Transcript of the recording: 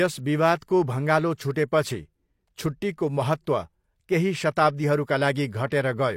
यस विवादको भँगालो छुटेपछि, छुट्टीको महत्त्व केही शताब्दीहरूका लागि घटेर गयो।